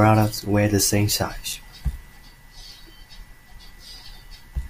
brothers wear the same size.